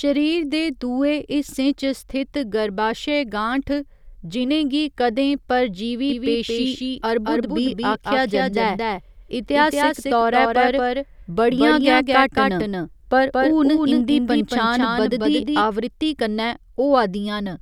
शरीर दे दूए हिस्सें च स्थित गर्भाशय गांठ, जि'नें गी कदें परजीवी पेशी अर्बुद बी आखेआ जंदा ऐ, इतिहासक तौरे पर बड़ियां गै घट्ट न पर हून इं'दी पन्छान बधदी आवृत्ति कन्नै होआ दियां न।